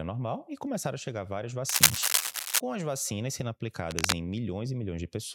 ao normal e começaram a chegar várias vacinas. Com as vacinas sendo aplicadas em milhões e milhões de